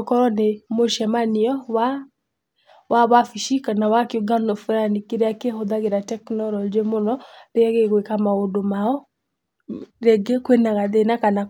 ũkorwo nĩ mũcemanio wa wabici kana kĩũngano burani kĩrĩa kĩhũthagĩra tekinoronjĩ mũno rĩrĩa gĩgwĩka maũndũ mao, rĩngĩ kwĩ na gathĩna, kana